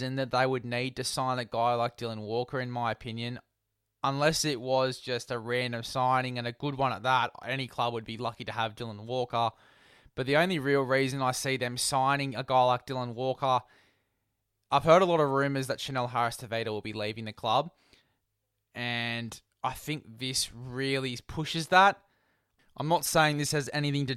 that they would need to sign a guy like Dylan Walker, in my opinion, unless it was just a random signing and a good one at that, any club would be lucky to have Dylan Walker. But the only real reason I see them signing a guy like Dylan Walker, I've heard a lot of rumors that Chanel Harris Tavita will be leaving the club. And I think this really pushes that. I'm not saying this has anything to